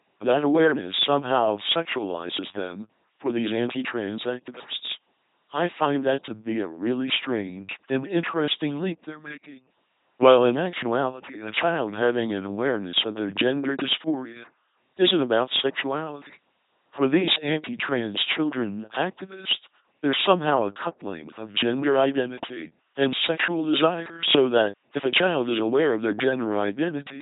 that awareness somehow sexualizes them for these anti trans activists. I find that to be a really strange and interesting leap they're making. While in actuality, a child having an awareness of their gender dysphoria isn't about sexuality. For these anti trans children activists, there's somehow a coupling of gender identity and sexual desire, so that if a child is aware of their gender identity,